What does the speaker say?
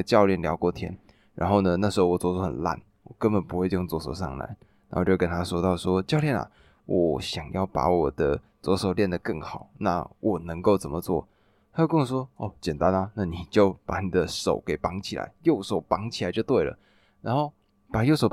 教练聊过天，然后呢，那时候我左手很烂，我根本不会用左手上来，然后就跟他说到说，教练啊，我想要把我的左手练得更好，那我能够怎么做？他跟我说，哦，简单啊，那你就把你的手给绑起来，右手绑起来就对了，然后把右手